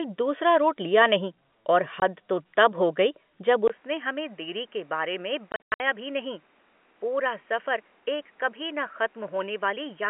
दूसरी रूट लिया नहीं, और हद तो तब हो गई जब उसने हमें देरी के बारे में बताया भी नहीं। पूरा सफर एक कभी न खत्म होने वाली